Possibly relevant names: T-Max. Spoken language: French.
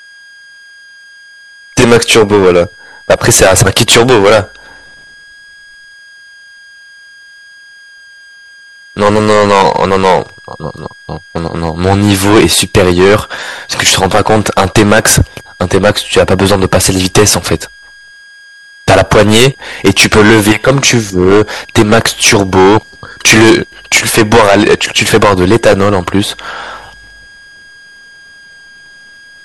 T-Max Turbo, voilà. Après, c'est un c'est un kit turbo, voilà. Non, non, non, non, non, non, non, Oh, non, non, non, oh, non, non. Mon niveau est supérieur. Parce que je te rends pas compte, un T-Max, un T-Max, tu n'as pas besoin de passer les vitesses, en fait. T'as la poignée et tu peux lever comme tu veux. T-Max Turbo. Tu le, tu le fais boire à l'é- tu, tu le fais boire de l'éthanol en plus.